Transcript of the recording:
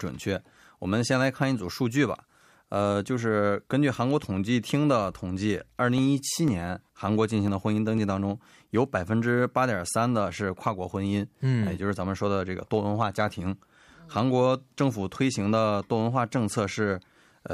准确。我们先来看一组数据吧。呃，就是根据韩国统计厅的统计，二零一七年韩国进行的婚姻登记当中，有百分之八点三的是跨国婚姻，嗯，也就是咱们说的这个多文化家庭。韩国政府推行的多文化政策是，呃，